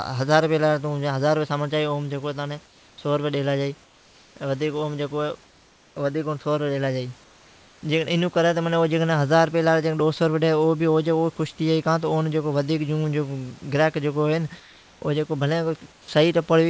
ھزار رپئی لاری توں ھزار پیئی جا سامان اچاوی ودھیک ھزار رپییئ رلاری ودھیک سو رپیا ڈیلا جائی، ودھیکا اوم سو ڈیلا جائی۔ جی انوں کری تو ھزار رپئی لاری ڈو سو ڈئی او خوش ھتی جائی۔ گرھک جکو ھوی بھلی سھی ٹپڑ ھوی